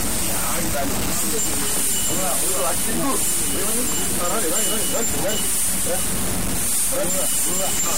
Yeah.